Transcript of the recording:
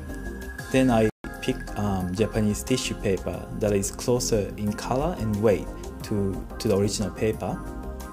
Then I picked um, Japanese tissue paper that is closer in color and weight to, to the original paper